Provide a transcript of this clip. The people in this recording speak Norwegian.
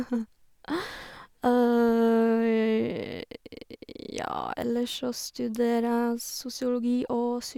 Ja, ellers så studerer jeg sosiologi og